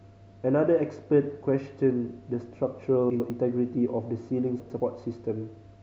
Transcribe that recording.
another expert questioned the structural integrity of the ceiling support system